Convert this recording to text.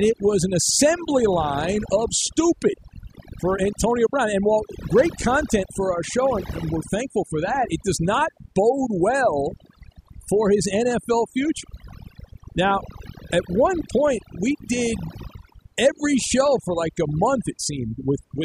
it was an assembly line of stupid for Antonio Brown. And while great content for our show, and, and we're thankful for that, it does not bode well for his NFL future. Now, at one point, we did every show for like a month, it seemed, with, with